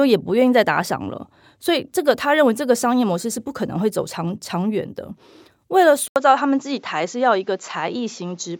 就也不愿意再打赏了。所以这个他认为这个商业模式是不可能会走长长远的。为了塑造他们自己台是要一个才艺型直